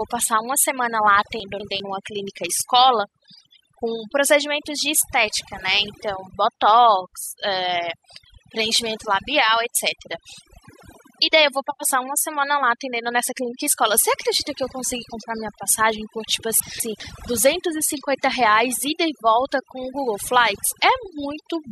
passar uma semana lá atendendo numa clínica escola com procedimentos de estética, né? Então, botox, eh, preenchimento labial, etc. E daí eu vou passar uma semana lá atendendo nessa clínica escola. Você acredita que eu consegui comprar minha passagem por, tipo assim, 250 reais ida e volta com o Google Flights? É muito